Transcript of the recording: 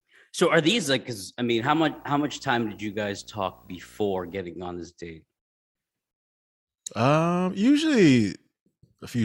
So are these like? Because I mean, how much how much time did you guys talk before getting on this date? Um, usually a few